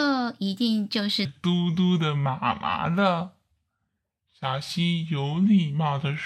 这一定就是嘟嘟的妈妈了。”小溪有礼貌的